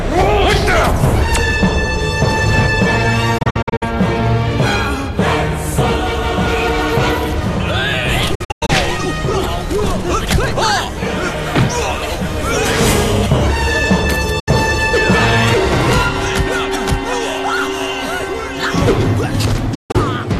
Ah!